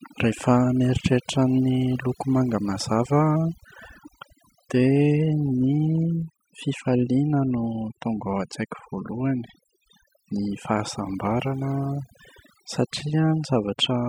Rehefa mieritreritra ny loko manga mazava aho an dia ny fifaliana no tonga ao an-tsaiko voalohany. Ny fahasambarana satria ny zavatra